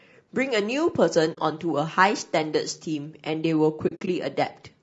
bring a new person onto a high standards team and they will quickly adapt